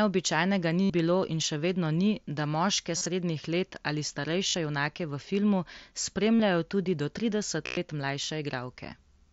neobičajnega ni bilo in še vedno ni, da moške srednjih let ali starejše junake v filmu spremljajo tudi do trideset let mlajše igralke.